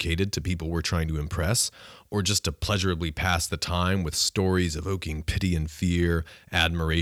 educated to people we're trying to impress, or just to pleasurably pass the time with stories evoking pity and fear, admiration